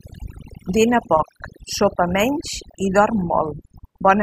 Dina poc, sopa menys i dorm molt, bona